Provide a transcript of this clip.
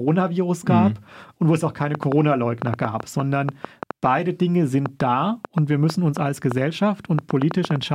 Coronavirus mhm. gab mhm. und wo es auch keine Corona-Leugner gab, sondern beide Dinge sind da und wir müssen uns als Gesellschaft und politisch